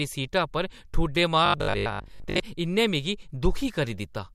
मेरी सीटा पर ठुड्डे मारदा रेहा ते इʼन्नै मिगी दुखी करी दित्ता।